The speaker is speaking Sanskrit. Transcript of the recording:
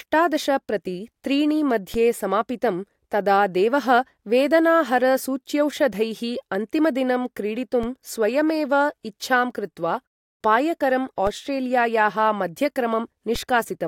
अष्टादश प्रति त्रीणि मध्ये समापितं, तदा देवः वेदनाहरसूच्यौषधैः अन्तिमदिनं क्रीडितुं स्वयमेव इच्छां कृत्त्वा अपायकरं ऑस्ट्रेलियायाः मध्यक्रमं निष्कासितवान्।